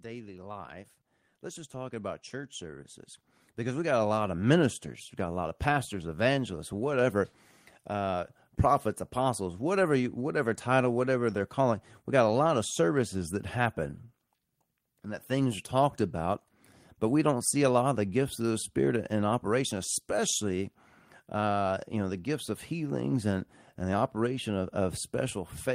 daily life. Let's just talk about church services because we got a lot of ministers, we got a lot of pastors, evangelists, whatever, uh, prophets, apostles, whatever you, whatever title, whatever they're calling. We got a lot of services that happen, and that things are talked about, but we don't see a lot of the gifts of the Spirit in operation, especially. Uh, you know the gifts of healings and, and the operation of, of special faith